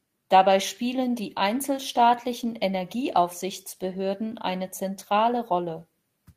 Dabei spielen die einzelstaatlichen Energieaufsichtsbehörden eine zentrale Rolle.